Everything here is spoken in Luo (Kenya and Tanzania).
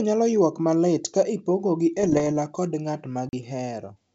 nyalo yuak malit ka ipogogi e lela kod ng'at ma gihero.